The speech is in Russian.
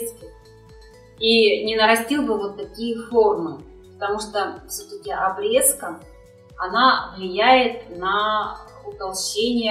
и не нарастил бы вот такие формы, потому что все-таки обрезка, она влияет на утолщение